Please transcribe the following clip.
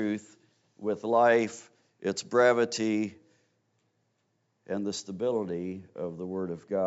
truth, with life, its brevity, and the stability of the Word of